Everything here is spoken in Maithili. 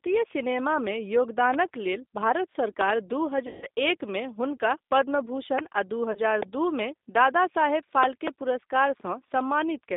सिनेमामे योगदानक लेल भारत सरकार दू हजार एकमे हुनका पद्मभूषण आ दू हजार दूमे दादा साहेब फाल्के पुरस्कारसँ सम्मानित